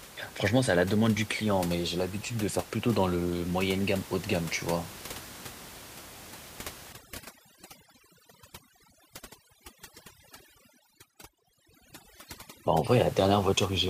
Franchement, c'est à la demande du client, mais j'ai l'habitude de faire plutôt dans le moyenne gamme, haut de gamme, tu vois. Bah, en vrai, la dernière voiture que j'ai